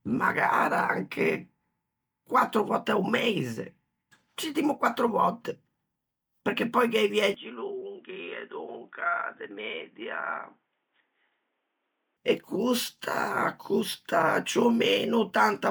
magara anche quattro vòtte a-o meise, scì dimmo quattro vòtte, perché pöi gh'é anche i viægi longhi e donca de media... E costa, a costa ciù ò meno ottanta